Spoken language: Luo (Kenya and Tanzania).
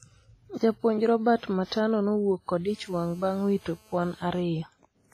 japuonj Robert Matano nowuok kod ich wang bang wito kwan ariyo